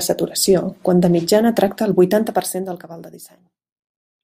saturació quan de mitjana tracta el vuitanta per cent del cabal de disseny.